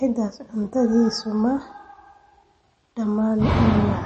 cuntadiisu ma dhadhaan macano